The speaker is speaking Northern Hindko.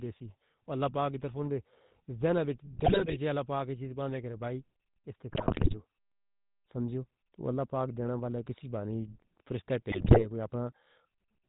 دیسی۔ اللہ پاک ادھر فون دے زینے وچ دلان وچ، اللہ پاک کی چیز باندھے کر بھائی، استقبال کرنے جاؤ۔ سمجھو تو، اللہ پاک دین والا اے، کوئی بانی فرشتہ بھیج دیوے، کوئی اپنا